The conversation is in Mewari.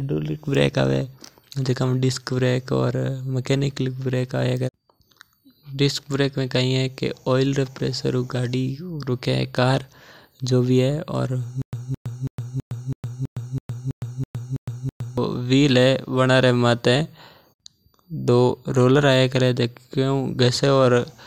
Hydraulic brake हवे बना में डिस्क ब्रेक हुया करे जिका में ऑइल प्रेसुरिंग हु गाडी रुके। और बनमे दो रोलार हवे जिका टायर माथे